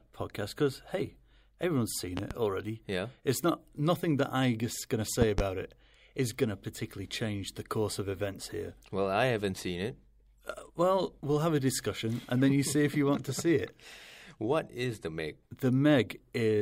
podcast because, hey, everyone's seen it already. Yeah. It's not nothing that I'm going to say about it is going to particularly change the course of events here. Well, I haven't seen it. Uh, well, we'll have a discussion and then you see if you want to see it. What is the Meg? The Meg is